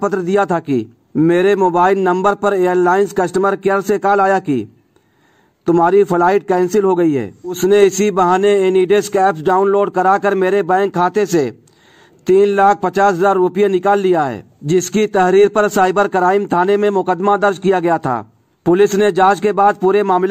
पत्र दिया था कि मेरे मोबाइल नंबर पर एयरलाइंस कस्टमर केयर से कॉल आया कि तुम्हारी फ्लाइट कैंसिल हो गई है उसने इसी बहाने डेस्क ऐप डाउनलोड कराकर मेरे बैंक खाते ऐसी तीन लाख पचास हजार रुपये निकाल लिया है जिसकी तहरीर पर साइबर क्राइम थाने में मुकदमा दर्ज किया गया था पुलिस ने जांच के बाद पूरे मामले